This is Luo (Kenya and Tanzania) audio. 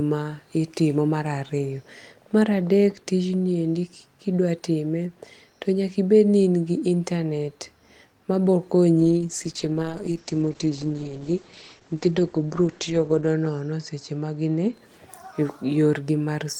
egima itimo, mara adek tijiniendi ka idwatime to nyaka ibedni in gi intanet mabokonyi seche ma itimo tijniendi nyithindogo biro tiyogodonono seche magini yorgi mag